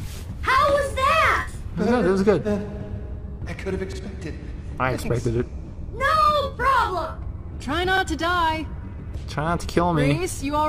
How was that? It was good. It was good. I could have expected. I expected it. No problem. Try not to die. Try not to kill me. Rhys, you all